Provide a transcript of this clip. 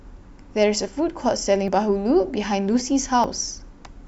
There IS A Food Court Selling Bahulu behind Lucie's House